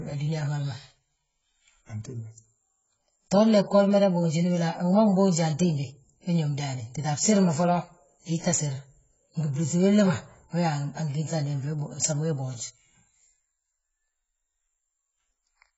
a dúniyaan hal ma. Btoon léggol mada, wima mboonji antiimbi, we ñób ndaani, tita a bsiri ma foloŋ, uttita siri, ngi blúŧi wili ma, we angíŧanda bembe sam we boonj.